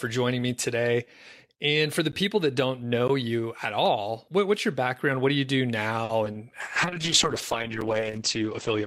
for joining me today. And for the people that don't know you at all, what, what's your background? What do you do now? And how did you sort of find your way into affiliate